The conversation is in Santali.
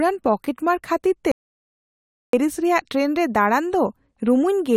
ᱯᱚᱠᱮᱴᱢᱟᱨ ᱠᱷᱟᱹᱛᱤᱨᱛᱮ ᱯᱮᱨᱤᱥ ᱨᱮᱭᱟᱜ ᱴᱨᱮᱱ ᱨᱮ ᱫᱟᱲᱟᱱ ᱫᱚ ᱨᱩᱢᱩᱧ ᱜᱮ